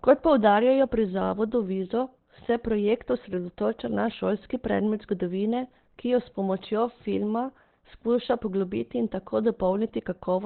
Kot poudarjajo pri zavodu Vizo, se projekt osredotoča na šolski predmet zgodovine, ki jo s pomočjo filma skuša poglobiti in tako dopolniti kakovost